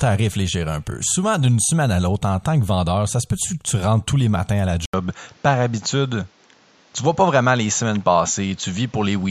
à réfléchir un peu. Souvent, d'une semaine à l'autre, en tant que vendeur, ça se peut-tu que tu rentres tous les matins à la job par habitude? Tu vois pas vraiment les semaines passées, tu vis pour les